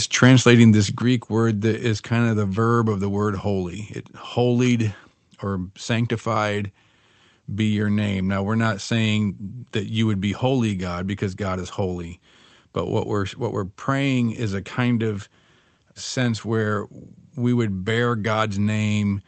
translating this Greek word that is kind of the verb of the word holy. It holied or sanctified be your name. Now, we're not saying that you would be holy, God, because God is holy. But what we're what we're praying is a kind of sense where we would bear God's name